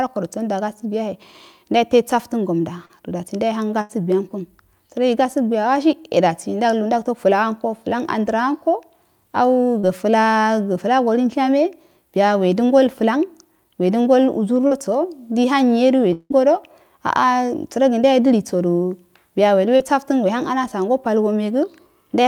saborokoso ndagasuwui yahe ndawe to weboftən gomda do dasi ndawe hang dasuguiyankun sərogi gasugui awasi e dasi ndaglun ndag to flan anko flang andcham arko ali so fla soflago lmshame biyu wedənsol flan wedəngol uzur oso ndei hang nyiyedo wedən ngodo a a sərogi yawa dlisodu biyu weluk wesoftən wehang anbla angopal somegə ndawe